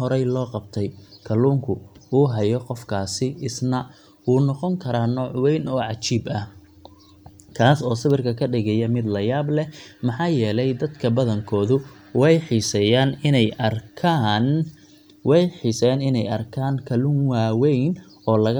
horey loo qabtay. Kalluunku uu hayo qofkaasi isna wuu noqon karaa nooc weyn oo cajiib ah, kaas oo sawirka ka dhigaya mid la yaab leh, maxaa yeelay dadka badankoodu way xiiseeyaan inay arkaan kalluun waaweyn oo laga